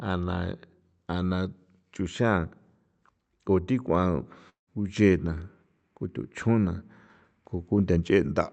jana jana chuxan ko thi kua nche na kuthuchjun na ko kunthachjentha.